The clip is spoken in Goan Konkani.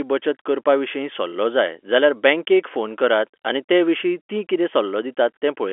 बचत करपाविशीं सल्लो जाय, जाल्यार बँकेक फोन करात आनी तेविशीं ती कितें सल्लो दितात तें पळयात.